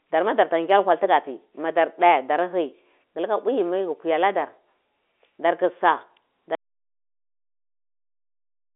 dama data nyar wal tigati madardhe dar hye ghu luka pwi yimmir ghu pwi aladar darkusa dama